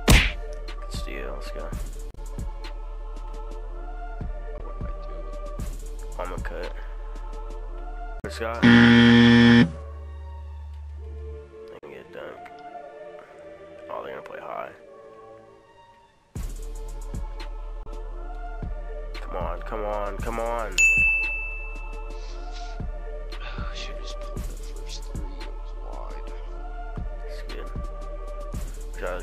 Good steal, let's go. what am I doing? I'm a cut. Scott. Thank didn't get dunk. Oh, they're gonna play high. come on, come on. should just the first three. Try to